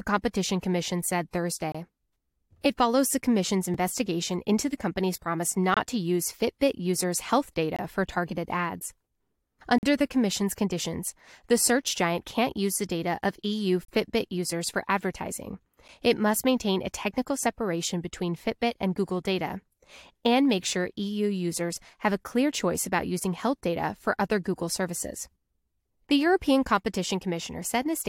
Competition Commission said Thursday. It follows the Commission's investigation into the company's promise not to use Fitbit users' health data for targeted ads. Under the Commission's conditions, the search giant can't use the data of EU Fitbit users for advertising. It must maintain a technical separation between Fitbit and Google data, and make sure EU users have a clear choice about using health data for other Google services. The European Competition Commissioner said in a